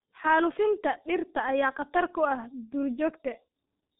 Xaalufinta dhirta ayaa khatar ku ah duurjoogta.